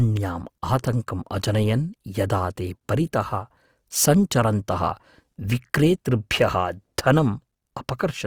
विपण्याम् आतङ्कं अजनयन् यदा ते परितः सञ्चरन्तः विक्रेतृभ्यः धनं अपकर्षन्ति